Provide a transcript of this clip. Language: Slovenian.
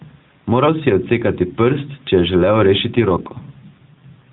Moral si je odsekati prst, če je želel rešiti roko.